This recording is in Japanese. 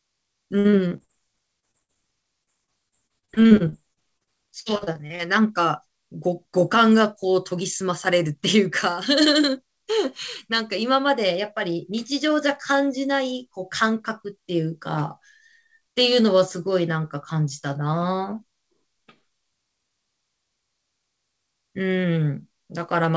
うん、うん、そうだね。なんか、ご、五感がこう研ぎ澄まされるっていうか なんか今までやっぱり日常じゃ感じないこう感覚っていうか、っていうのはすごいなんか感じたな。うん。だからま